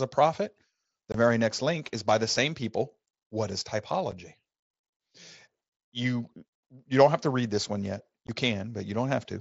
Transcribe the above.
a Prophet," the very next link is by the same people, what is typology? You you don't have to read this one yet. You can, but you don't have to.